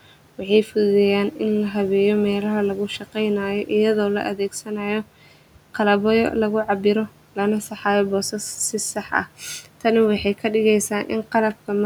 waxay fududeeyaan in la habeeyo meelaha laga shaqaynayo iyadoo la adeegsanayo qalabyo lagu cabbiro lana saxayo booska si sax ah. Tani waxay ka dhigeysaa in qalabka